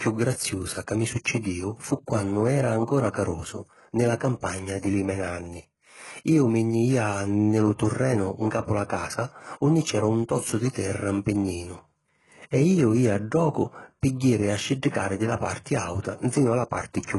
chiù graziusa ca mi succidìu fu quannu era ancora carusu, nni la campagna di li me' nanni. Iu mi nni jìa nni lu terrenu ncapu la casa unni c’era un tozzu di terra 'n pinninu e iu jìa ddocu pi jiri a sciddicari di la parti àuta nsinu a la parti chiù